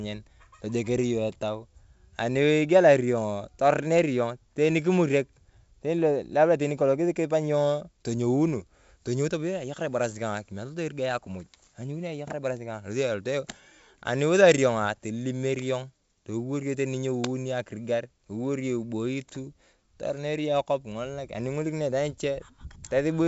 ng’akonyen, tojeker yong etau. Ani igelar yong’oo toroner yong, teni kimureng, ilee, teni kolong ng'esi kisipany nyong’oo tonyaunu, tonyou tamaa be ayakar ibarasil kong’aa, alosi alot a, ani lusari yong’oo tolilimer yong, toliwor yong teni nyinyeuni akirigaar, toliwor yong iboi tu, toruner yong akop, aning’olikini na aitwaan aniche,